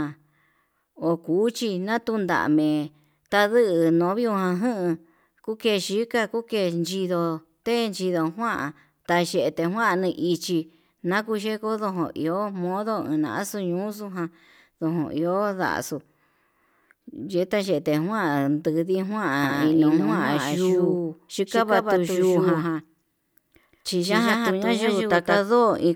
ho cuchi tundami tandu novio ján jun kuke yika'a kuken yindo ten yindo njuan, tayete njuani ichi nakuye kundon iho modo ñaxuu ñuxuu ján ohi ndaxuu ye'e yete njuan nduu ndijuan inujuan, yuu chikava tuu yuján chiya'a tuña yuu taka ndo'o